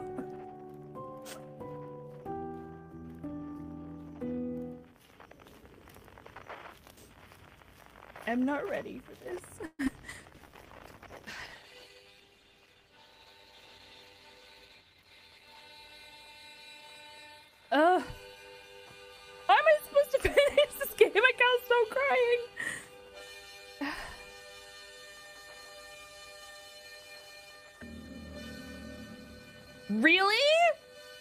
I'm not ready for this. Ugh. Uh, how am I supposed to finish this game? I can't stop crying. really?